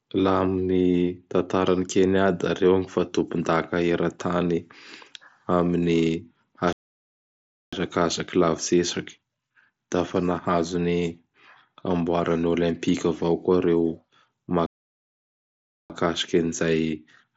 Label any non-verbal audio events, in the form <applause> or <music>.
Laha amin'ny tantaran'i Kenya da reo gny efa tompon-daka era-tany <noise> amin'ny hazakazaky lavitsy ezaky. Dafa nahazo ny amboaran'ny Olympika avao koa reo makasiky an zay